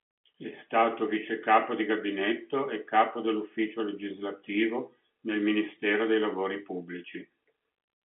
È stato vicecapo di gabinetto e capo dell'ufficio legislativo nel ministero dei lavori pubblici.